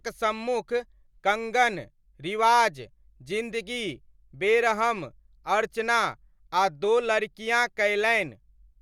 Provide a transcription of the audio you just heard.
सम्मुख 'कङ्गन', 'रिवाज', 'जिन्दगी', 'बेरहम', 'अर्चना' आ 'दो लड़कियाँ' कयलनि।